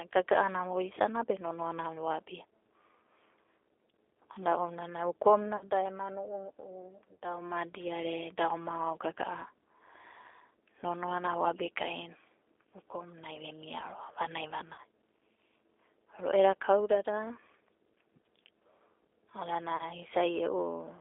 gaga'ana voisana be nonoana voabia. Ana ounanai ukomuna da ema nu'unu'u, da oma diare, da oma aogaga'a. Nonoanana voabikaina ukomunai vemia ro'a vanai vanai. Ro'eda kudada a'anana isa'i e'u